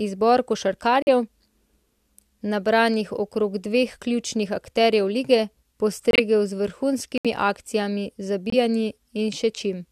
izbor košarkarjev, nabranih okrog dveh ključnih akterjev lige, postregel z vrhunskimi akcijami, zabijanji in še čim.